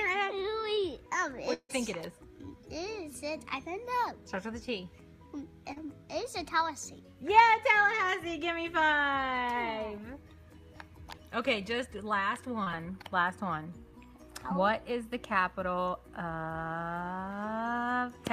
head. Really, um, what think it is? Is it? I don't know. Starts with a T. Um, it's a Tallahassee. Yeah, Tallahassee. Give me five. Oh. Okay, just last one. Last one. Oh. What is the capital of